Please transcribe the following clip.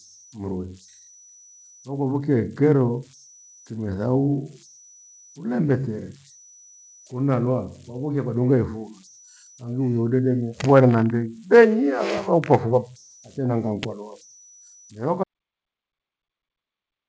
mruwe. Vakubukhe ikero kimethau- urembethere kunalwaa kwa vukia kwanduga ifugha hangi uyo udedemia huare nandeyi benyiia aghapha ukapuvaghu katenanga gharua ndewa wakati